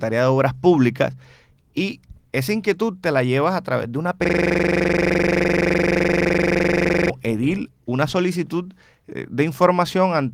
de Obras Públicas y esa inquietud te la llevas a través de una edil una solicitud eh, de información